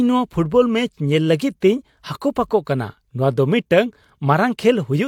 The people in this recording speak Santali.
ᱱᱚᱣᱟ ᱯᱷᱩᱴᱵᱚᱞ ᱢᱮᱪ ᱧᱮᱞ ᱞᱟᱹᱜᱤᱫ ᱛᱮᱧ ᱦᱟᱠᱚᱯᱟᱠᱚᱜ ᱠᱟᱱᱟ ! ᱱᱚᱣᱟ ᱫᱚ ᱢᱤᱫᱴᱟᱝ ᱢᱟᱨᱟᱝ ᱠᱷᱮᱞ ᱦᱩᱭᱩᱜ